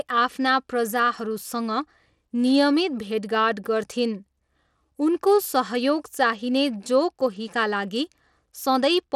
आफ्ना प्रजाहरूसँग नियमित भेटघाट गर्थिन्, उनको सहयोग चाहिने जो कोहीका लागि सधैँ